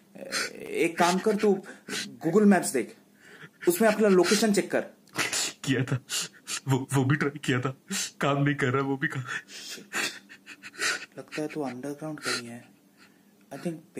एक काम कर तू गूगल मैप्स देख उसमें अपना लोकेशन चेक कर किया था वो वो भी ट्राई किया था काम नहीं कर रहा वो भी काम लगता है तो अंडरग्राउंड कहीं है आई थिंक